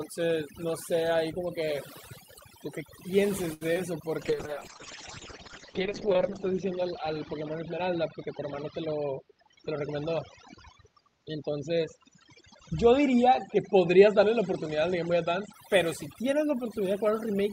entonces, no sé, ahí como que tú qué pienses de eso, porque, o sea, quieres jugar, me estás diciendo al, al Pokémon Esmeralda, porque tu hermano te lo, te lo recomendó. Entonces, yo diría que podrías darle la oportunidad al de Game Boy Advance, pero si tienes la oportunidad de jugar los remakes,